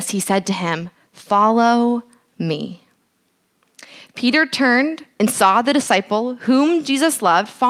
he said to him, Follow me. Peter turned and saw the disciple whom Jesus loved